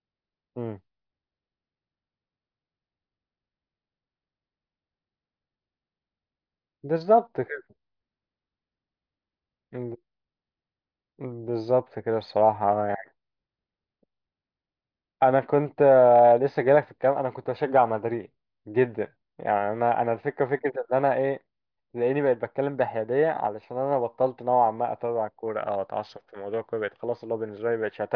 امم بالظبط كده بالظبط كده الصراحة يعني أنا كنت آه، لسه جايلك في الكلام أنا كنت بشجع مدريد جدا يعني أنا أنا الفكرة فكرة إن أنا إيه تلاقيني بقيت بتكلم بحيادية علشان أنا بطلت نوعا ما أتابع الكورة أو أتعصب في موضوع الكورة بقيت خلاص اللي هو بالنسبة لي مبقتش أتابع